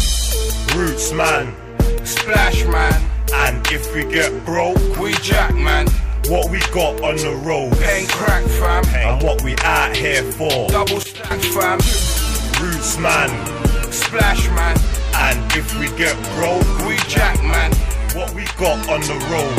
Roots man, splash man. And if we get broke, we jack man. What we got on the road? Pen crack fam. And what we out here for? Double stack fam. Roots man. Splash man. And if we get broke, we jack man. What we got on the road?